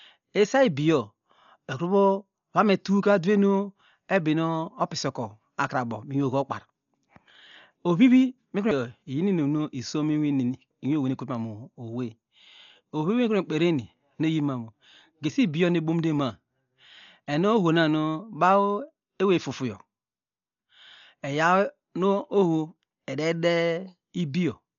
isaibigo ekruvame tuke adwenu ebirn opisoko akrabo inwi oho okpar ovi liginu inurnu isom monoineni inuwi owey nwey nwekoturnawowey ovivi nu mukru ni kperieni neyimam gesibiyo nu ebomima enu ohona nu baw ewey fufuyo evonde nuoho ede delibiyo